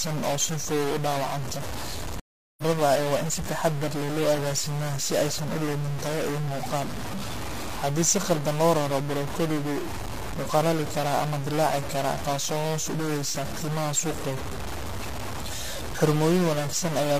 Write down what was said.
oo si fudud u dhaawacanta. rarayo, waa in si taxaddar leh loo agaasimaa si aysan u lumin tayo iyo muuqaal. Haddii si khaldan loo raro, brokoligu wuu qallali karaa ama dillaaci karaa, taas oo hoos u dhigaysa qiimaha suuqeed. Xirmooyin wanaagsan ayaa